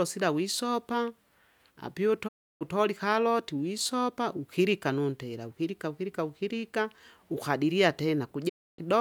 sila wisopa, apiutolile wutoli haloti wisopa uhiliga nuntela, uhiliga- uhiliga- uhiliga, uhadilia tena, hujeula hidogo